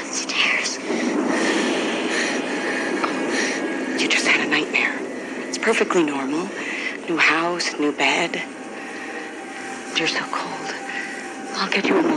downstairs. nightmare. It's perfectly normal. New house, new bed. you're so cold. I'll get you a warmer